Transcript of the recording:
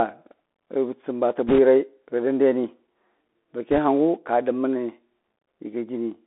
səmbatə bwirai rə dəndeni bərki n'hangʊ ka dəmmənə yəgai jənii.